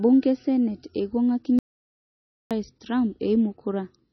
Bunge e Seneti ewangakinye orais Trump eimu kura.